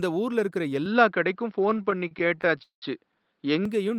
இந்த ஊர்ல இருக்கிற எல்லா கடைக்கும் ஃபோன் பண்ணி கேட்டாச்சு, எங்கயும்